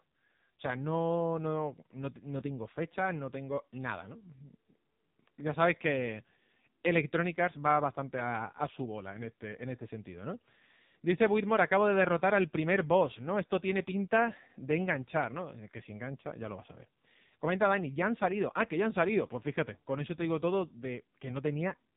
O sea, no, no, no, tengo fechas, no tengo nada, ¿no? Ya sabes que Electronic Arts va bastante a, su bola en este, en este sentido, ¿no? Dice Whitmore, acabo de derrotar al primer boss, ¿no? Esto tiene pinta de enganchar, ¿no? Eh, que si engancha, ya lo vas a ver. Comenta Dani, ya han salido. Ah, que ya han salido. Pues fíjate, con eso te digo todo de que no tenía